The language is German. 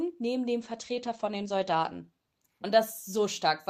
und neben dem Vertreter von den Soldaten. Und das ist so stark,